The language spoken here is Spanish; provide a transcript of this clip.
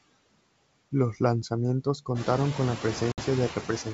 Los lanzamientos contaron con la presencia de representantes